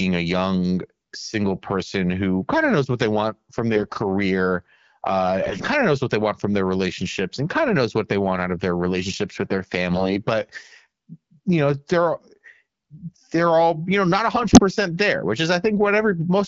a young single person who kind of knows what they want from their career. Uh, and kind of knows what they want from their relationships and kind of knows what they want out of their relationships with their family but you know they're they're all you know not 100% there which is i think what every most